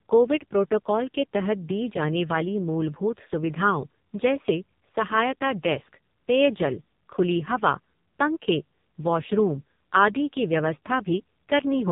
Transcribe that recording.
Covid protocol के तहत दी जाने वाली मूलभूत सुविधाओं जैसे सहायता डेस्क, पेयजल, खुली हवा, पंखे, वॉशरूम, आदि की व्यवस्था भी करनी